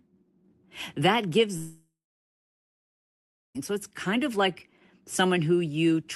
that gives So it's kind of like someone who you